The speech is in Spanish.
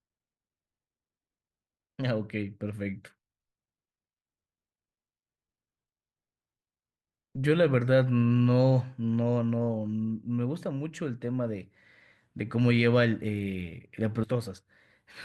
Ah, Ok, perfecto. Yo la verdad no, no, no, n- me gusta mucho el tema de, de cómo lleva el, eh, la chistosas,